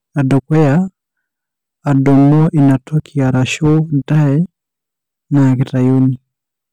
edukuya adumu ina toki arashu dyee na kitayuni.